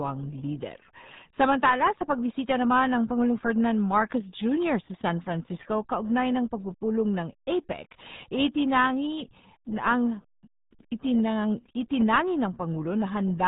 dalawang lider. Samantala, sa pagbisita naman ng Pangulong Ferdinand Marcos Jr. sa San Francisco kaugnay ng pagpupulong ng APEC, itinangi ang itinang, itinangin ng Pangulo na handa